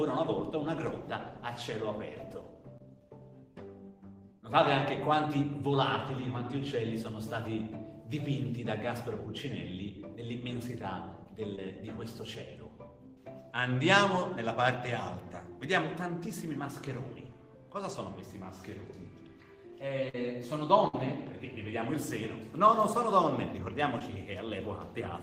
una volta una grotta a cielo aperto. Notate anche quanti volatili, quanti uccelli sono stati dipinti da Gaspero Pulcinelli nell'immensità del, di questo cielo. Andiamo nella parte alta, vediamo tantissimi mascheroni. Cosa sono questi mascheroni? Eh, sono donne? Perché ne vediamo il seno. No, non sono donne. Ricordiamoci che all'epoca a teatro